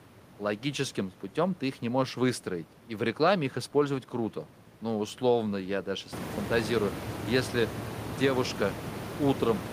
логическим путем ты их не можешь выстроить. И в рекламе их использовать круто. Ну, условно, я даже фантазирую, если девушка утром,